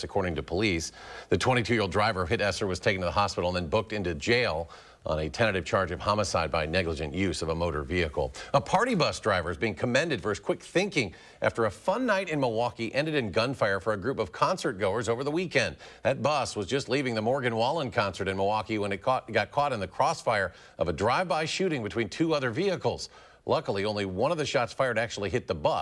according to police. The 22-year-old driver who hit Esser was taken to the hospital and then booked into jail on a tentative charge of homicide by negligent use of a motor vehicle. A party bus driver is being commended for his quick thinking after a fun night in Milwaukee ended in gunfire for a group of concert goers over the weekend. That bus was just leaving the Morgan Wallen concert in Milwaukee when it caught, got caught in the crossfire of a drive-by shooting between two other vehicles. Luckily, only one of the shots fired actually hit the bus,